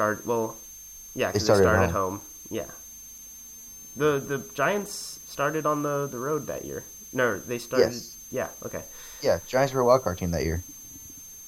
start well, yeah, they, they started, at home. home. Yeah, the the Giants started on the the road that year. No, they started. Yes. Yeah. Okay. Yeah, Giants were a wild card team that year.